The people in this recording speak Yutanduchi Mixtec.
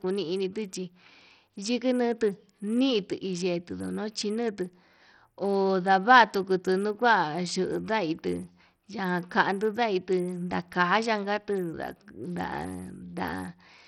inituchí, yikunutu nii tuu iyetu ndono chino nutuu ondavatu tukutu nuku ndava yundaitu yakan n itu, ndakan yanaka tuu nda nda